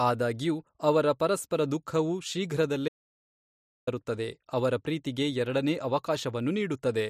ಆದಾಗ್ಯೂ, ಅವರ ಪರಸ್ಪರ ದುಃಖವು ಶೀಘ್ರದಲ್ಲೇ ತರುತ್ತದೆ, ಅವರ ಪ್ರೀತಿಗೆ ಎರಡನೇ ಅವಕಾಶವನ್ನು ನೀಡುತ್ತದೆ.